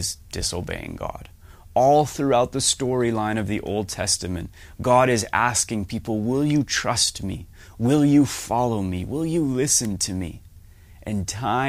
disobeying God. All throughout the storyline of the Old Testament, God is asking people, Will you trust me? Will you follow me? Will you listen to me? And time